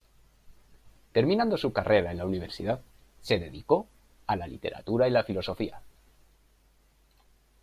Terminando su carrera en la universidad se dedicó a la literatura y la filosofía.